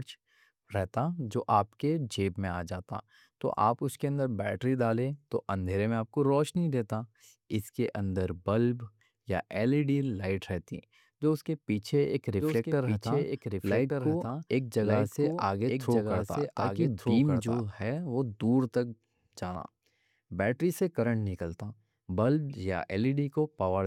رہتا، جو آپ کے جیب میں آ جاتا۔ تو آپ اس کے اندر بیٹری ڈالے تو اندھیرے میں آپ کو روشنی دیتا۔ اس کے اندر بلب یا ایل ای ڈی لائٹ رہتی، جو اس کے پیچھے ایک ریفلیکٹر رہتا، لائٹ کو ایک جگہ سے آگے تھرو کرتا تاکہ بیم جو ہے وہ دور تک جانا۔ بیٹری سے کرنٹ نکلتا، بلب یا ایل ای ڈی کو پاور